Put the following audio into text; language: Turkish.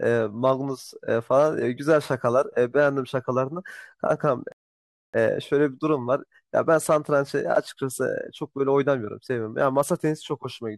e, Magnus e, falan e, güzel şakalar. E, beğendim şakalarını. Kankam e, şöyle bir durum var. Ya ben satrançı açıkçası e, çok böyle oynamıyorum. Sevmiyorum. Ya masa tenisi çok hoşuma